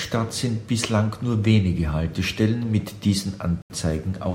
sind bislang nur wenige Haltestellen mit diesen Anzeigen